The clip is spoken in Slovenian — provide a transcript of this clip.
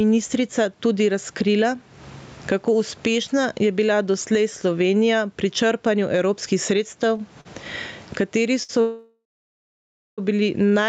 ministrica tudi razkrila, kako uspešna je bila doslej Slovenija pri črpanju evropskih sredstev, kateri so bili